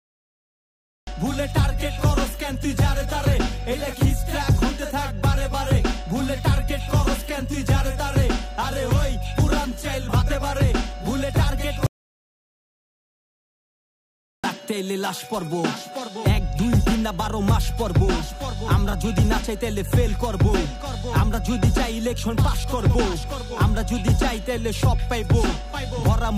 ভুলে টার্গেট কর স্ক্যান তুই ঝাড়ে তারে এলে খিস ট্র্যাক লাগতে এলে লাশ পরব এক দুই তিন না বারো মাস পরব আমরা যদি না চাই তাহলে ফেল করব আমরা যদি চাই ইলেকশন পাস করব আমরা যদি চাই তাহলে সব পাইব ভরা